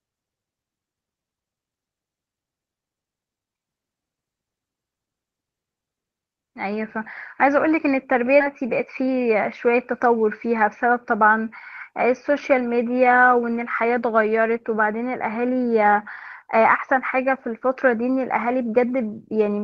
ايوه فا عايزه اقول لك ان التربيه دلوقتي بقت فيه شويه تطور فيها بسبب طبعا السوشيال ميديا وان الحياه اتغيرت وبعدين الاهالي آه، احسن حاجه في الفتره دي ان الاهالي بجد ب- يعني